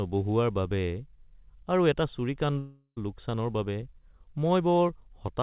নবহুৱাৰ বাবে আৰু এটা চুৰিকাণ্ডত লোকচানৰ বাবে মই বৰ